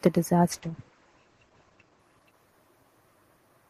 the disaster.